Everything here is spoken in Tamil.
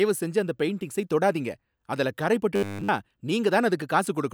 தயவு செஞ்சு அந்த பெயிண்டிங்ஸை தொடாதீங்க. அதுல கரை பட்டுச்சுன்னா, நீங்கதான் அதுக்கு காசு